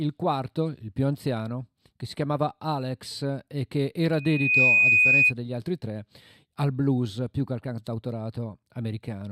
il quarto, il più anziano, che si chiamava Alex e che era dedito, a differenza degli altri tre, al blues più che al cantautorato americano